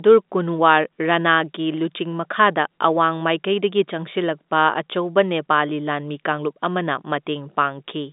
ꯀꯨꯟꯋꯔ ꯔꯥꯅꯥꯒꯤ ꯂꯨꯆꯤꯡ ꯃꯈꯥꯗ ꯑꯋꯥꯡ ꯃꯥꯏꯀꯩꯗꯒꯤ ꯆꯪꯁꯤꯜꯂꯛꯄ ꯑꯆꯧꯕ ꯅꯦꯄꯥꯂꯤ ꯂꯥꯟꯃꯤ ꯀꯥꯡꯂꯨꯞ ꯑꯃꯅ ꯃꯇꯦꯡ ꯄꯥꯡꯈꯤ꯫